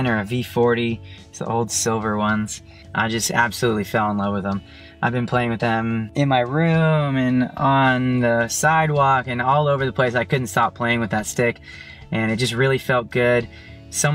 or a V40. It's the old silver ones. I just absolutely fell in love with them. I've been playing with them in my room and on the sidewalk and all over the place. I couldn't stop playing with that stick and it just really felt good. So